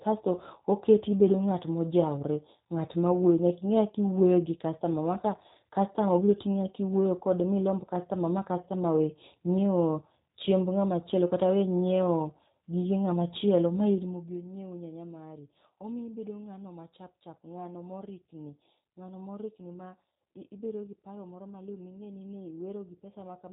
Kasto oketi ibedo ng'at mojawore, ng'at mawuoyo, nyaking'e kiwuoyo gi customer ma, ka customer ibiro ting'e kaka iwuoyo kode, milomb customer ma customer owe nyiewo chiemb ng'ama chielo kata we nyiewo gige ng'amachielo, ma in mobi onyiew nyanya mari. Omiyi ibedo ng'ano ma chapchap, ng'ano morikni, ng'ano morikni ma ibedo gi paro moro maliw ming'eni niwero gi pesa ma